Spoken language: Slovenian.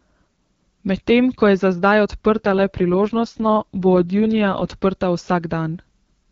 Medtem ko je za zdaj odprta le priložnostno, bo od junija odprta vsak dan.